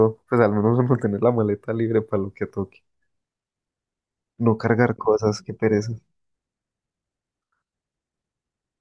pues al menos no tener la maleta libre para lo que toque. No cargar cosas, qué pereza.